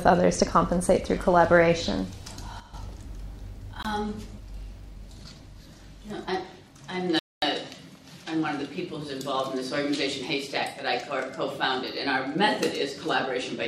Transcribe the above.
others to compensate through collaboration? Um, you know, I, I'm, the, I'm one of the people who's involved in this organization, HASTAC, that I co founded, and our method is collaboration by